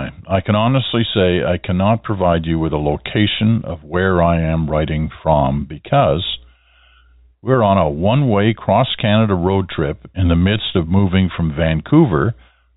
I can honestly say I cannot provide you with a location of where I am writing from because we're on a one way cross Canada road trip in the midst of moving from Vancouver